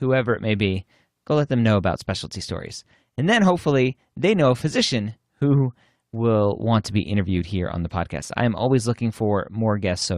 whoever it may be. Go let them know about specialty stories. And then hopefully they know a physician who will want to be interviewed here on the podcast. I am always looking for more guests. So